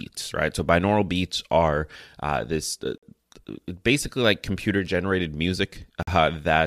beats, right? So, binaural beats are uh, this. Uh, basically like computer generated music uh, that